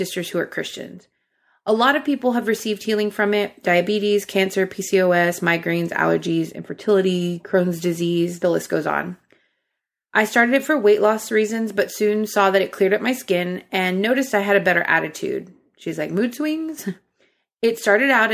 sisters who are Christians. A lot of people have received healing from it diabetes, cancer, PCOS, migraines, allergies, infertility, Crohn's disease, the list goes on. I started it for weight loss reasons, but soon saw that it cleared up my skin and noticed I had a better attitude. She's like, mood swings? It started out